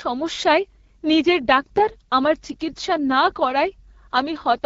সমস্যায় নিজের ডাক্তার আমার চিকিৎসা না করায় আমি হতাশ